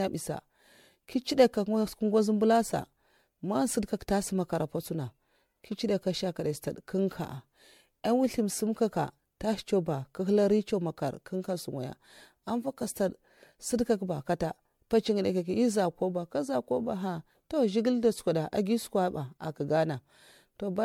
azubi shkè nka ntsidak mana ngwoz mbèla sa man sèd kak tas makar' mpotsèna nga chidèka tas stad ngu nguha man tas cèw ba nkè nhual nri cèw makar nga nguha sungaya avaka stad ba sèd kak ba kata mpèts ngidè kikè iza iya kaza kwoba kaza kwob ha? Aiya zhègilè dè tskoda agi skwa a gana sa